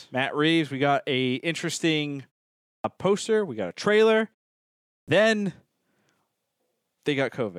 Matt Reeves. We got a interesting poster. We got a trailer, then they got COVID,